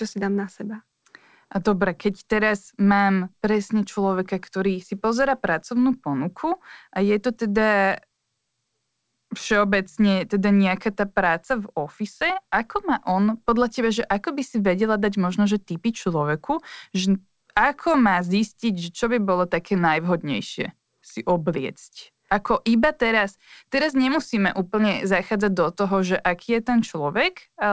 si dám na seba. A dobre, keď teraz mám presne človeka, ktorý si pozera pracovnú ponuku a je to teda všeobecne teda nejaká tá práca v ofise, ako má on, podľa teba, že ako by si vedela dať možno, že typy človeku, že ako má zistiť, že čo by bolo také najvhodnejšie si obliecť? Ako iba teraz, teraz nemusíme úplne zachádzať do toho, že aký je ten človek,